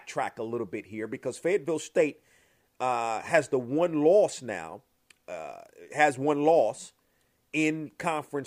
backtrack a little bit here because Fayetteville State uh, has the one loss now, uh, has one loss in conference